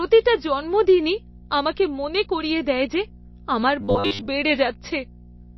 প্রতিটা জন্মদিনই আমাকে মনে করিয়ে দেয় যে আমার বয়স বেড়ে যাচ্ছে।